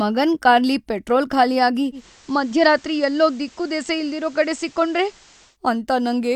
ಮಗನ್ ಕಾರ್‌ಲಿ ಪೆಟ್ರೋಲ್ ಖಾಲಿ ಆಗಿ ಮಧ್ಯರಾತ್ರಿ ಎಲ್ಲೋ ದಿಕ್ಕುದೆಸೆ ಇಲ್ದಿರೋ ಕಡೆ ಸಿಕ್ಕೊಂಡ್ರೆ ಅಂತ ನಂಗ್